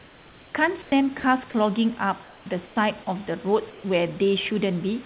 can't stand cars clogging up the side of the roads where they shouldn't be